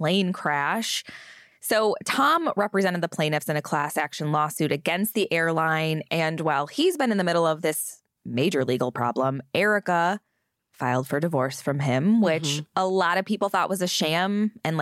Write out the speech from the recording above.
plane crash. So Tom represented the plaintiffs in a class action lawsuit against the airline. And while he's been in the middle of this major legal problem, Erika filed for divorce from him, mm-hmm. which mm-hmm. a lot of people thought was a sham and